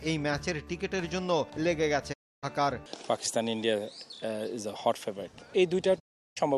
এই ম্যাচের টিকিটের জন্য লেগে গেছে হাহাকার Pakistan India is a hot favourite এই দুইটা